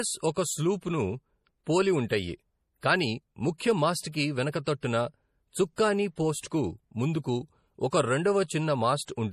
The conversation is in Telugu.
ఒక స్లూప్ను పోలి ఉంటాయి, కాని ముఖ్య మాస్ట్ కి వెనక తట్టున, చుక్కాని పోస్ట్కు ముందుకు, ఒక రెండవ చిన్న మాస్ట్